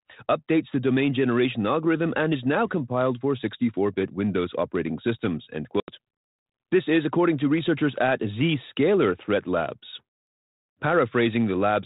updates the domain generation algorithm, and is now compiled for 64 bit Windows operating systems, end quote. This is according to researchers at Zscaler Threat Labs. Paraphrasing the lab's